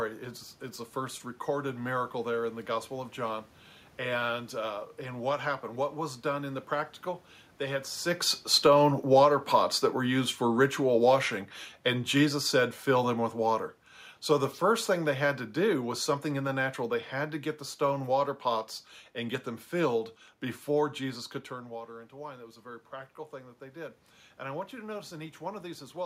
It's it's the first recorded miracle there in the Gospel of John. And uh, and what happened? What was done in the practical? They had six stone water pots that were used for ritual washing, and Jesus said, "Fill them with water." So the first thing they had to do was something in the natural. They had to get the stone water pots and get them filled before Jesus could turn water into wine. That was a very practical thing that they did. And I want you to notice in each one of these as well,